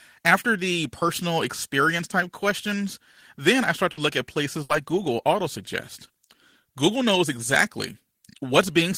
After the personal experience type questions, then I start to look at places like Google Auto Suggest. Google knows exactly what's being